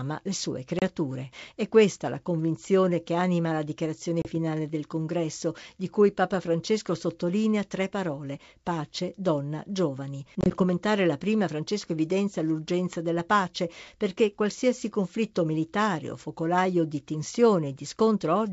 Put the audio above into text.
ama le sue creature. È questa la convinzione che anima la dichiarazione finale del congresso, di cui Papa Francesco sottolinea tre parole: pace, donna, giovani. Nel commentare la prima, Francesco evidenzia l'urgenza della pace perché qualsiasi conflitto militare o focolaio di tensione e di scontro oggi